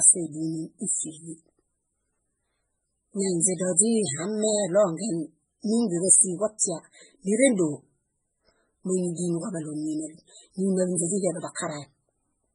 ifasõ ídunin ífiġi. Na ínźe doźihameɭongen míngẽġasiiġotia nírendo, móinidinuġulemeɭo nínal. Nínal ínźe źiɭee doḃakaraem,